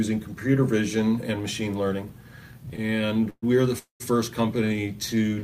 using computer vision and machine learning. And we're the first company to